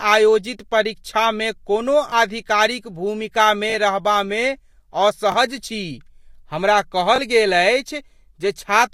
आयोजित परीक्षामे कोनो आधिकारिक भूमिकामे रहबामे असहज छी। हमरा कहल गेल अछि जे छात्र